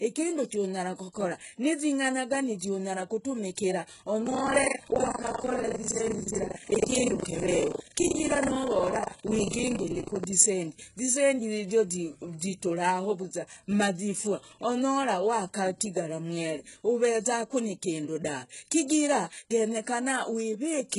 kindu chunyara kokora, niziganagani ziunyara kutumikira onyore wakakola zisendi zira kindu keveho. Kigira novora wigingili kuzisendi, zisendi izio zituraho vuza mazifwa. Onyora wakatigara umwere, ovezaku ni kindu dave. Kigira genyekana wiviki